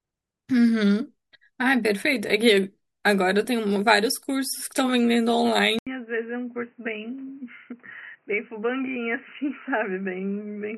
Uhum. ai perfeito. É que agora eu tenho um- vários cursos que estão vendendo online e às vezes é um curso bem, bem fubanguinho, assim, sabe? Bem, bem